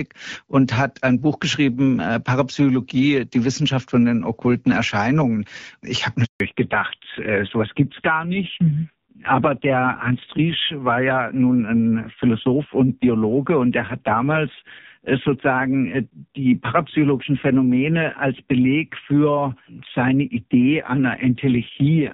und hat ein Buch geschrieben, äh, Parapsychologie, die Wissenschaft von den okkulten Erscheinungen. Ich habe natürlich gedacht, äh, sowas gibt's gar nicht. Mhm. Aber der Hans Driesch war ja nun ein Philosoph und Biologe und er hat damals äh, sozusagen äh, die parapsychologischen Phänomene als Beleg für seine Idee einer Entelechie